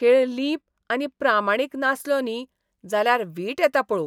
खेळ लींप आनी प्रामाणीक नासलो न्ही, जाल्यार वीट येता पळोवपाक.